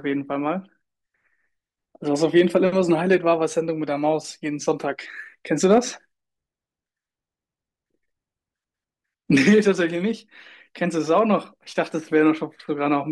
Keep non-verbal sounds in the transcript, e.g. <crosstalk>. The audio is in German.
auf jeden Fall mal. Also was auf jeden Fall immer so ein Highlight war, war Sendung mit der Maus jeden Sonntag. Kennst du das? <laughs> Nee, tatsächlich nicht. Kennst du es auch noch? Ich dachte, das wäre noch schon- sogar noch ein